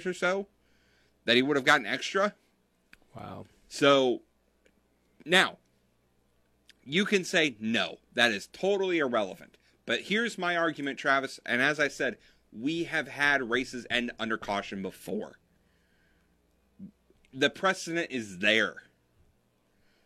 or so that he would have gotten extra. Wow. So now, you can say no, that is totally irrelevant. But here's my argument, Travis. And as I said, we have had races end under caution before. The precedent is there.